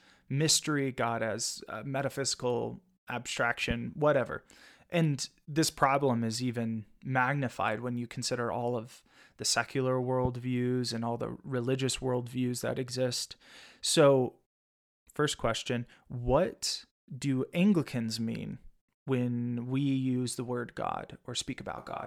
mystery, God as metaphysical abstraction, whatever. And this problem is even magnified when you consider all of the secular worldviews and all the religious worldviews that exist. So, first question What do Anglicans mean when we use the word God or speak about God?